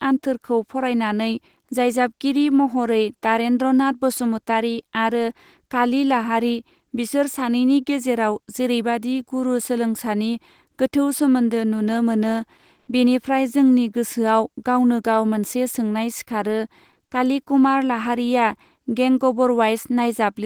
आन्थोरखौ फरायनानै जायजाबगिरि महरै दारेंद्र नाथ बसुमतारी आरो काली लाहारी बिसोर सानैनि गेजेराव जेरैबादि गुरू सोलोंसानि गोथौ सोमोन्दो नुनो मोनो बेनिफ्राय जोंनि गोसोआव गावनो गाव मोनसे सोंनाय सिखारो काली कुमार लाहारीया गैंगबरवाइस नायजाब